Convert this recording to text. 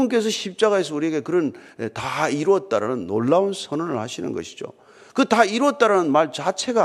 그분께서 십자가에서 우리에게 그런 예, 다 이루었다라는 놀라운 선언을 하시는 것이죠. 그 다 이루었다라는 말 자체가